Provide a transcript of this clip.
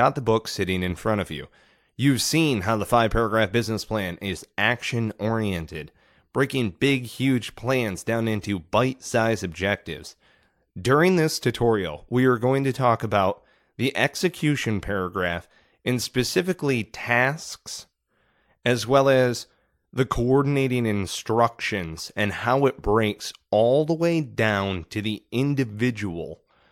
got the book sitting in front of you. You've seen how the 5 paragraph business plan is action oriented, breaking big huge plans down into bite-sized objectives. During this tutorial, we are going to talk about the execution paragraph and specifically tasks as well as the coordinating instructions and how it breaks all the way down to the individual